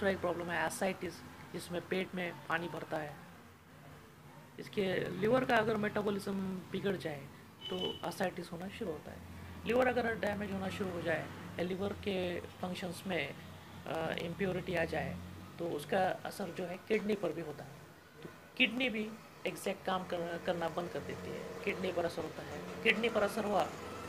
दूसरा एक प्रॉब्लम है एसाइटिस जिसमें पेट में पानी भरता है इसके लीवर का अगर मेटाबॉलिज्म बिगड़ जाए तो असाइटिस होना शुरू होता है लीवर अगर डैमेज होना शुरू हो जाए या लीवर के फंक्शंस में इम्प्योरिटी आ जाए तो उसका असर जो है किडनी पर भी होता है तो किडनी भी एग्जैक्ट काम कर, करना बंद कर देती है किडनी पर असर होता है किडनी पर असर हुआ